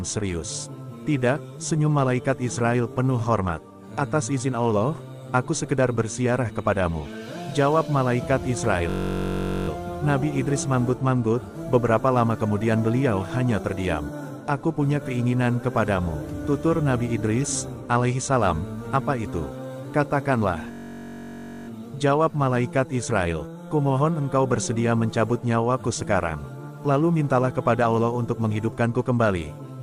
serius. Tidak, senyum malaikat Israel penuh hormat. Atas izin Allah, aku sekedar bersiarah kepadamu. Jawab malaikat Israel. Nabi Idris manggut-manggut, beberapa lama kemudian beliau hanya terdiam aku punya keinginan kepadamu. Tutur Nabi Idris, alaihissalam, apa itu? Katakanlah, jawab malaikat Israel, kumohon engkau bersedia mencabut nyawaku sekarang. Lalu mintalah kepada Allah untuk menghidupkanku kembali,